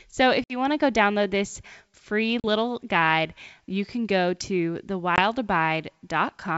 So if want to go download this free little guide, you can go to thewildabide.com